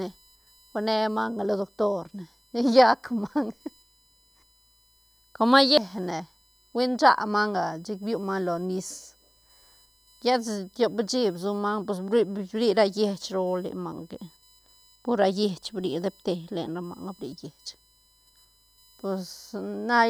ne hui ne manga lo doctor ne chic llac manga com hui scha manga chic biu manga lo nis llet tiop shí bsu manga pues bri- bri ra llech role manga que pur ra llech bri depte len ra manga bri llech pus na